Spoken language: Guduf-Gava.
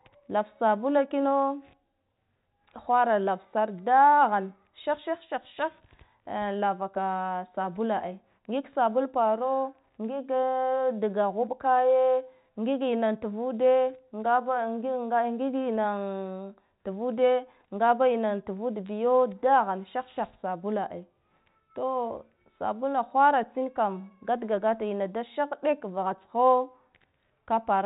Lav sabula kina hwara lav sar dahane sih sih sih lava ka sabula ai ngig sabula paro ngige daga huɓ kaye ngi ina turude ngaba ngig ngig ina turude ngaba ina turude biya dahan sih sih sabula ai. To sabula hawara tsu kam gadga gata ina da shihɗik vaha tsho ka